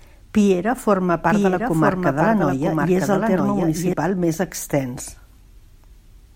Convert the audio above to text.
Piera forma part de la comarca de l'Anoia i és el terme municipal més extens.